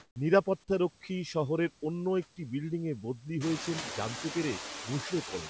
নিরাপত্তারক্ষী শহরের অন্য একটি বিল্ডিংয়ে বদলি হয়েছেন জানতে পেরে মুষড়ে পড়েন।